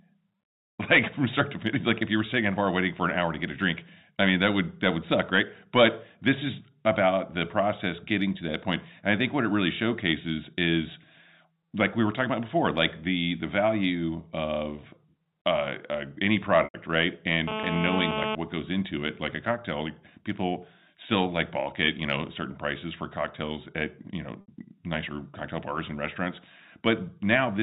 like from start to finish. Like if you were sitting in a bar waiting for an hour to get a drink, I mean that would that would suck, right? But this is about the process getting to that point. And I think what it really showcases is like we were talking about before, like the the value of uh, uh, any product, right? And and knowing like what goes into it, like a cocktail, like people still like balk at you know certain prices for cocktails at you know nicer cocktail bars and restaurants, but now this